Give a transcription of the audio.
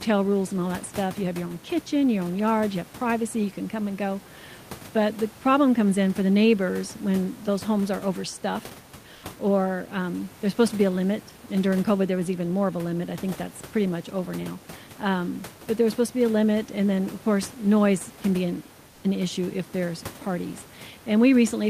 hotel rules and all that stuff. You have your own kitchen, your own yard, you have privacy, you can come and go. But the problem comes in for the neighbors when those homes are overstuffed or um, there's supposed to be a limit. And during COVID, there was even more of a limit. I think that's pretty much over now. Um, but there was supposed to be a limit. And then, of course, noise can be an an issue if there's parties. And we recently